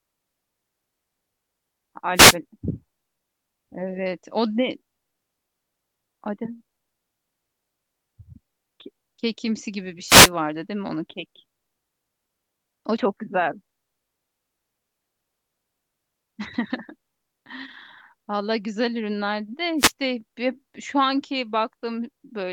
Alpen. Evet. O ne? Acaba ke- kekimsi gibi bir şey vardı değil mi? Onun kek. O çok güzel. Valla güzel ürünlerdi de işte hep şu anki baktığım böyle